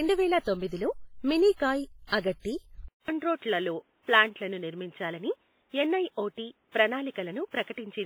రెండువేల తొమ్మిదిలో, మినీకాయ్, అగట్టి, ఆండ్రోట్లలో ప్లాంట్లను నిర్మించాలని ఎన్ఐఓటి ప్రణాళికలను ప్రకటించింది.